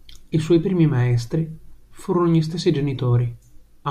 I suoi primi maestri furono gli stessi genitori: Amos